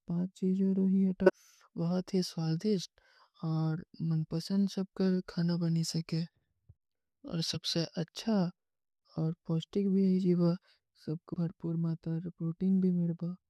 ପାଁଚୀଜର ହୁଈ ହୈତାର ବହୁତ ହୀ ସ୍ଵାଦିସ୍ଟ ଔର ମନପସଂଦ ସବକର ଖାନା ବନୀ ସକେ। ଔର ସବସେ ଅଚ୍ଛା ଔର ପଷ୍ଟିକ ଭୀ ହୈ ଜୀଵା, ସବକୋ ଭଡପୂର ମାତର ପ୍ରୋଟୀନ ଭୀ ମିଲବା।